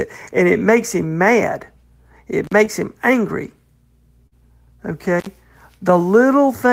it and it makes him mad. It makes him angry. Okay? The little